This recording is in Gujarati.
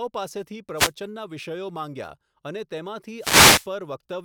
પાસેથી પ્રવચનના વિષયો માંગ્યા અને તેમાંથી આઠ પર વક્તવ્ય